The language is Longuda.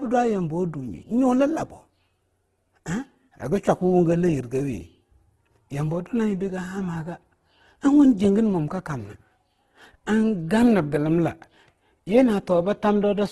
zabdwa yambouwa dunye nnyu llab ah hagshwakowunge igawi? yambou a dwa na'a eingbei haganhamaga ar nwunnijagin mwamkkamna an gomnb zlmla jina tuwa btamdau da